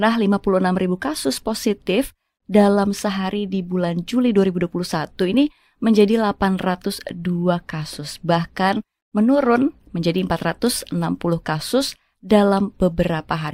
56.000 kasus positif dalam sehari di bulan Juli 2021 ini menjadi 802 kasus, bahkan menurun menjadi 460 kasus dalam beberapa hari